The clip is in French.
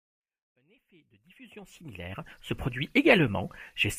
Un effet de diffusion similaire se produit également chez